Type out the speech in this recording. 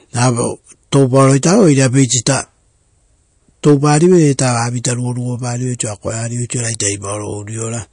ravo toupa oro ita avau oire apeisita touparivere vavita rugorugo pari vere oiso akoea ari oiso ragai tavipaoro urio-ora